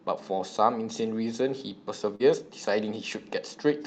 but for some insane reason he perseveres deciding he should get straight